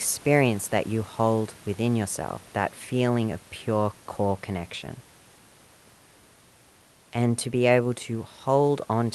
experience that you hold within yourself, that feeling of pure core connection. And to be able to hold on